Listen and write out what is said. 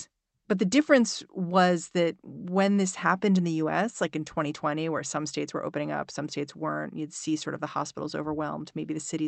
but the difference was that when this happened in the US, like in 2020, where some states were opening up, some states weren't, you'd see sort of the hospitals overwhelmed, maybe the city's